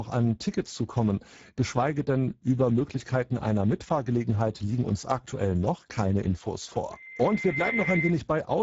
an Tickets zu kommen, geschweige denn über Möglichkeiten einer Mitfahrgelegenheit liegen uns aktuell noch keine Infos vor. Und wir bleiben noch ein wenig bei